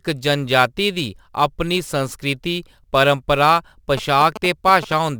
इक जनजाति दी अपनी संस्कृति, परंपरा, पशाक ते भाशा